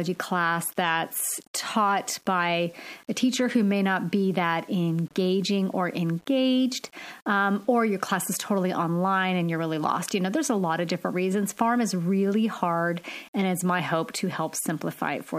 class that's taught by a teacher who may not be that engaging or engaged, um, or your class is totally online and you're really lost. You know, there's a lot of different reasons. Pharm is really hard, and it's my hope to help simplify it for